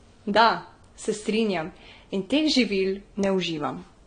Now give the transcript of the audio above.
Da, se strinjam in teh živil ne uživam.